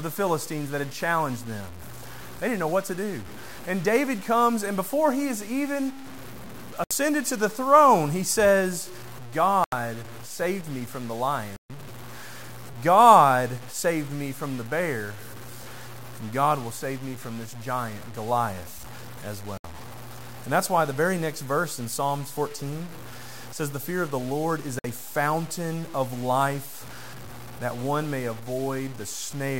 the Philistines that had challenged them. They didn't know what to do. And David comes, and before he is even ascended to the throne, he says, God saved me from the lion. God saved me from the bear, and God will save me from this giant, Goliath, as well. And that's why the very next verse in Psalms 14 says, The fear of the Lord is a fountain of life that one may avoid the snares